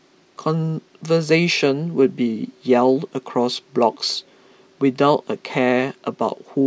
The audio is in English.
conversations would be yelled across blocks without a care about who